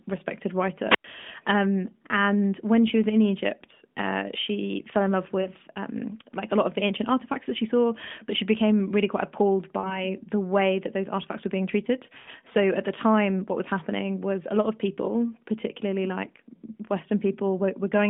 respected writer. Um, and when she was in Egypt, uh, she fell in love with um, like a lot of the ancient artifacts that she saw, but she became really quite appalled by the way that those artifacts were being treated. So at the time, what was happening was a lot of people, particularly like Western people, were, were going